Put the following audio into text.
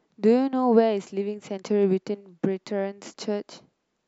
do you know where is Living Sanctuary return Brethren's Church